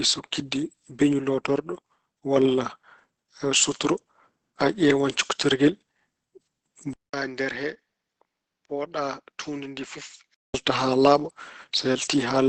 sukkitde beñu lootorɗo walla suuturo, a ƴeewan coktirgel. Mbaɗaa e nder he. Poɗaa tuundi ndi fof yalta haa laaɓa. So yalti a